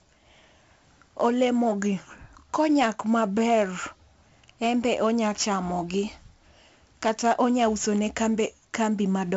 Olemo gi konyak maber en be onya chamogi kata onya uso ne kambe kambi